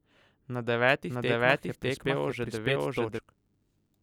Na devetih tekmah je prispeval že devet točk.